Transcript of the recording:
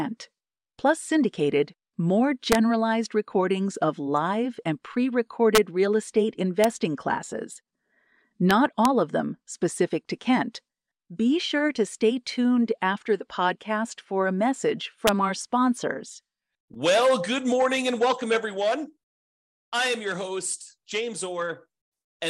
Kent, plus syndicated, more generalized recordings of live and pre recorded real estate investing classes. Not all of them specific to Kent. Be sure to stay tuned after the podcast for a message from our sponsors. Well, good morning and welcome, everyone. I am your host, James Orr. And